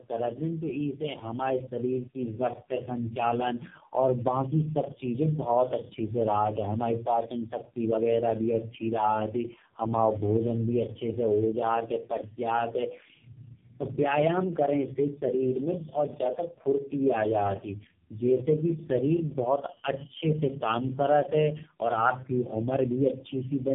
करत हैं। तो इससे हमारे शरीर की रकत संचार और बाकी सब चीजें बहुत अच्छे से रहत हैं। हमारी पाचन शक्ति वगैरह भी अच्छी हो रहत ही। और हमारा भोजन भी अच्छे से पच जात है। व्यायाम करे से शरीर में बहुत ज्यादा फुर्ती आ जाती है। जैसे कि शरीर बहुत अच्छे से काम करत है। और आपकी उमर भी अच्छी तरह से